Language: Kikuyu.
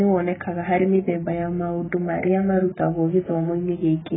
nĩ wonekaga harĩ mĩthemba ya maũndũ marĩa marutagwo gĩthomo-inĩ gĩkĩ.